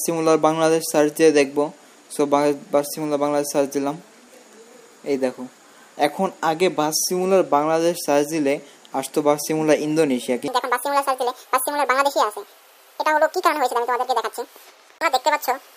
বাসিমুলার Bangladesh search দিয়ে দেখব so বাসিমুলার Bangladesh search দিলাম এই দেখো এখন আগে বাসিমুলার বাংলাদেশ সার্চ দিলে আসতো বাসিমুলা ইন্দোনেশিয়া কিন্তু এখন বাসিমুলার সার্চ দিলে বাসিমুলার বাংলাদেশই আছে এটা হলো কি কারণে হয়েছে আমি তোমাদেরকে দেখাচ্ছি তোমরা দেখতে পাচ্ছ